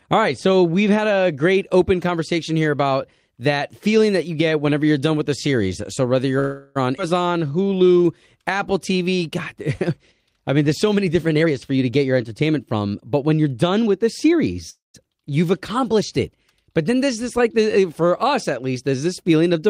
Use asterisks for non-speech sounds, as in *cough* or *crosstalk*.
All right. So we've had a great open conversation here about that feeling that you get whenever you're done with the series. So whether you're on Amazon, Hulu, Apple TV, God, *laughs* I mean, there's so many different areas for you to get your entertainment from. But when you're done with the series, you've accomplished it. But then there's this like the, for us at least, there's this feeling of